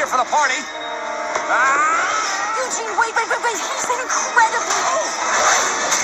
here for the party. Ah! wait, wait, wait, wait. He's incredible.